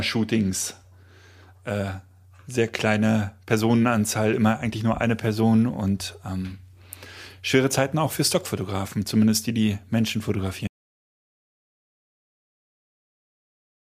Corona-Shootings. Äh, sehr kleine Personenanzahl, immer eigentlich nur eine Person und ähm, schwere Zeiten auch für Stockfotografen, zumindest die, die Menschen fotografieren.